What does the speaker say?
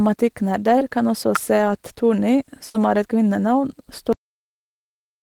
Grammatikknerder kan også se at Thorni, som er et kvinnenavn, står